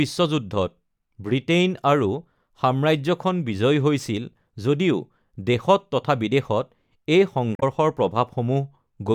বিশ্বযুদ্ধত Britain আৰু সাম্ৰাজ্যখন বিজয়ী হৈছিল যদিও, দেশত তথা বিদেশত এই সংঘৰ্ষৰ প্ৰভাৱসমূহ